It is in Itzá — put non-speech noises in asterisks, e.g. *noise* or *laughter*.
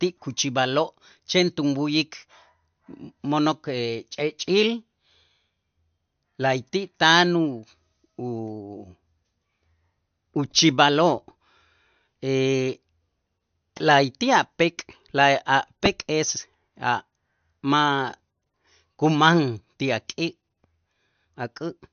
kuch'ib'aloo' chen tunb'uyik mo'nok *hesitation* ch'ech'il la'ayti' tan u- u- uch'ib'aloo' *hesitation* la'ayti' a' pek' *unintelligible* pekes a' ma' kuman ti ak'i- ak'ä'